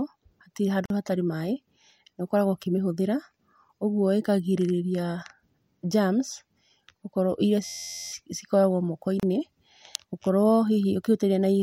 hatirĩ handũ hatarĩ maaĩ, nĩ ũkoragwo ũkĩmĩhũthĩra. Ũguo ĩkagirĩrĩria germs, gũkorwo irĩa cikoragwo moko-inĩ, gũkorwo hihi ũkĩhutania na